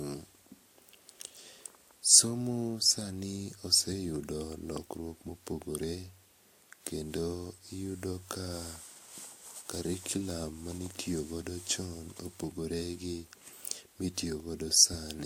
Somo sani oseyudo lokruok mopogore kendo iyudo ka curriculum mane itiyo godo chon opogore gi mitiyo godo sani.